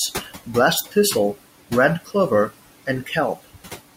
blessed thistle, red clover, and kelp.